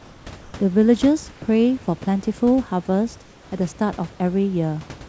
the villagers pray for plentiful harvest at the start of every year